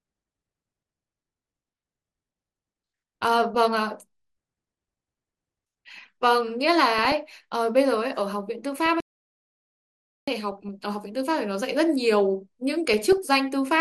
Ờ, vâng ạ, vâng nghĩa là ấy ờ, bây giờ ấy, ở học viện tư pháp ấy thể học ở học viện tư pháp thì nó dạy rất nhiều những cái chức danh tư pháp